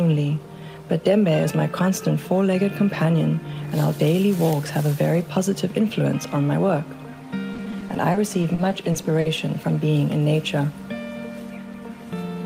lonely, but Dembe is my constant four legged companion, and our daily walks have a very positive influence on my work. And I receive much inspiration from being in nature.